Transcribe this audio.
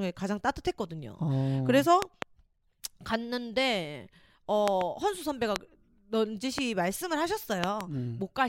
중에 가장 따뜻했거든요. 어. 그래서 갔는데 어 헌수 선배가 넌지시 말씀을 하셨어요. 음. 못 가실